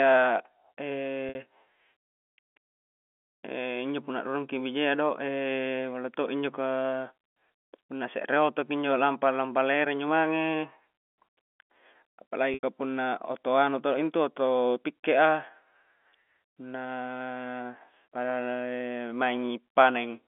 bijayya injo punna a'rurung ki bijayya do ballo to injo ka punna se're otoki injo lampa-lampa lere injo mange apalagi ka punna oto anu to intu oto pikke a punna maingi paneng